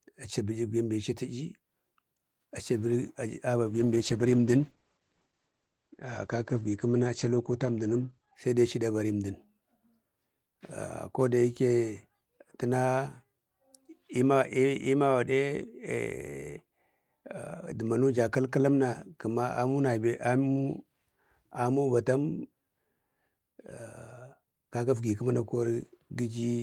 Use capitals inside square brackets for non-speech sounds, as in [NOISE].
Achi abə'yək bembe achi ata'yi achi abak bembe achi abəri əmdən. Kaka afgi kəma achi a loko tam dəməm, saida achi de bari əmdən. Ah koda yade tənaunau gaɗe [HESITATION] dəmanu ja kalkalamna, kəma amu nabe amunu, amu batam, kaka əgri kəmana kori gəji